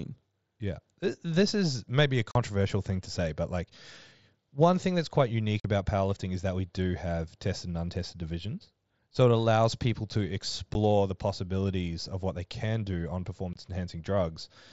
Yeah. This is maybe a controversial thing to say, but like one thing that's quite unique about powerlifting is that we do have tested and untested divisions. So it allows people to explore the possibilities of what they can do on performance enhancing drugs